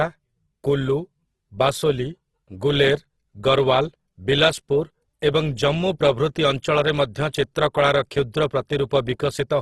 କୁଲୁ, ବାସୋଲୀ, ଗୁଲେର, ଗରୱାଲ୍‌ , ବିଲାସପୁର୍ ଏବଂ ଜମ୍ମୁ ପ୍ରଭୃତି ଅଞ୍ଚଳରେ ମଧ୍ୟ ଚିତ୍ରକଳାର କ୍ଷୁଦ୍ରପ୍ରତିରୂପ ବିକଶିତ